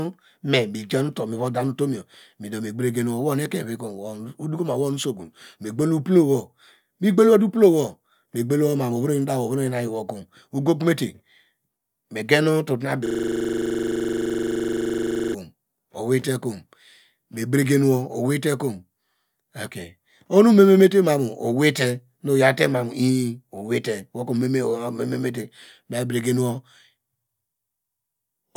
me mivan dan otumy. do me breyen wo, wo onu usokun, uplowo, ogukomete me breyin wo ovu nu oyi dawo nu ayiwo, ogokome te migen tunu abiwokre oweite me breyin wo oweite kom ok, oho nu omeme ma oweite